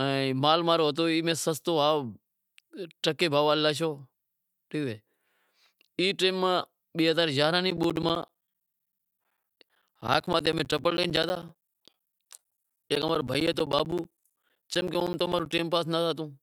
ائیں مال ماں رو ہتو ائیں سستو ای ٹیم ماں بئے ہزار یارانہں ری بوڈ ماں ہاٹ ماتھے میں ٹپڑ راکھیا ہتا ماں رو بھائی ہتو تو